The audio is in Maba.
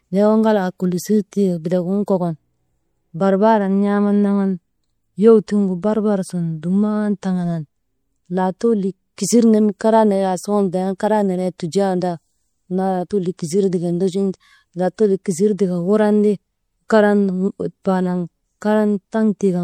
joko ŋalaa kulisir tii ka bitagin kokon barbaarak n̰aaman naŋan yowuu tiŋgu barbar suŋ dumnan taŋanan laatuu likisir nir karaa nenee aasuŋun, karaa nenee tujandaa «hesitation» laatuu tikisir tika wuran ti «hesitation» karan taŋ tiikan